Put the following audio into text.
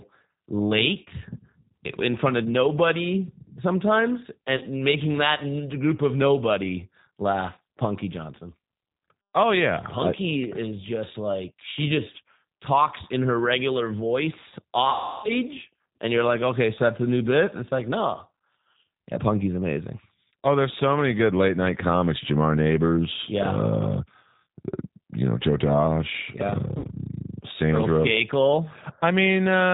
late in front of nobody sometimes and making that group of nobody laugh punky johnson oh yeah punky I, is just like she just talks in her regular voice off stage and you're like okay so that's a new bit and it's like no yeah punky's amazing oh there's so many good late night comics jamar neighbors yeah uh, you know joe dosh yeah um, sandra Earl Skakel. i mean